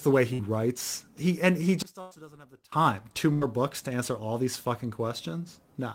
the way he writes he and he just also doesn't have the time two more books to answer all these fucking questions nah